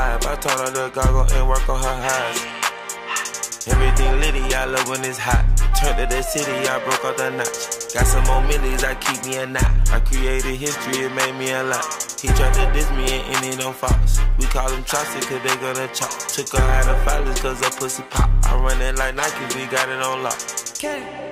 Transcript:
life. I told her to goggle and work on her eyes. Everything litty, I love when it's hot. Turned to the city, I broke off the notch. Got some more millies, I keep me a knot. I created history, it made me a lot. He tried to diss me and ended on Fox. We call him Chaucer, cause they gonna chop. Took her out of filers, cause her pussy pop. I run it like Nike, we got it on lock. Candy,